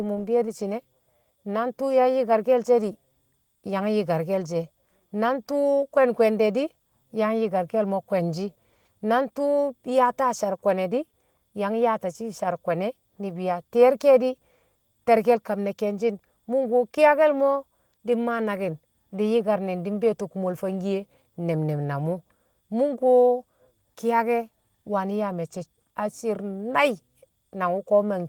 mṵ mbi̱yo̱ chi̱shi̱ne na ntṵṵ yang yikarke̱l she̱ di̱ yang yi̱ karke̱l na ntṵṵ kwe̱n- kwe̱nde̱ di̱ yang yi̱karke̱l mo̱ kwe̱nshi̱ na ntṵṵ yaata sar kwe̱ne̱di̱ yang yaati̱shi̱ sar kwe̱ne̱ ni̱bi̱ ya ti̱ye̱r ke̱e̱di̱ te̱rke̱l kamne̱ ke̱nshi̱n, mṵ nkuwo kiyake̱l mo̱ di̱ mmaa naki̱n di̱ yi̱kani̱ di̱ mbi̱yo̱to̱ kṵmol fangkiye ne̱m- ne̱m na mṵ mṵ nkuwo kiyake waani̱ yaa me̱cce̱ a shi̱i̱r nai̱ nang wṵ ko̱ mi̱